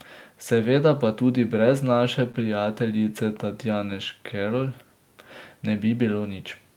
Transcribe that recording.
Seveda pa tudi brez naše prijateljice Tatjane Škerlj ne bi bilo nič.